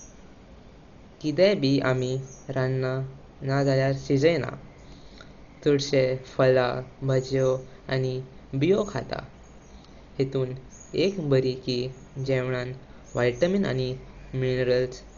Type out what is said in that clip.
किदेयीं भें आमी रान्ना नाजाळ्यर शिजायना। चडशे फलां, भाजियो आनी बियो खातां। हितून एक बारि की या गेवनं विटामिन आनी मिनरल्स